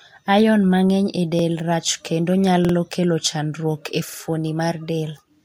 Iron mangeny e delo rach kendo nyalo kelo chandruok ne fuoni mar del.